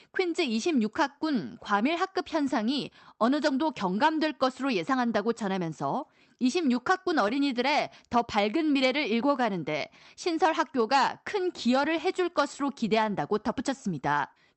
퀸즈 26학군 과밀 학급 현상이 어느 정도 경감될 것으로 예상한다고 전하면서 26학군 어린이들의 더 밝은 미래를 읽어가는데 신설 학교가 큰 기여를 해줄 것으로 기대한다고 덧붙였습니다.